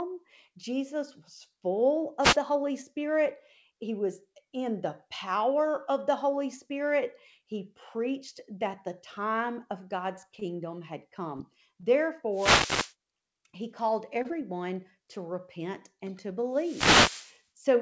Jesus was full of the Holy Spirit. He was in the power of the Holy Spirit. He preached that the time of God's kingdom had come. Therefore, he called everyone to repent and to believe. So,